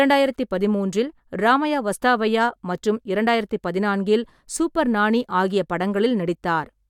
இரண்டாயிரத்து பதின்மூன்றில் ராமையா வஸ்தவையா மற்றும் இரண்டாயிரத்து பதினான்கில் சூப்பர் நானி ஆகிய படங்களில் நடித்தார்.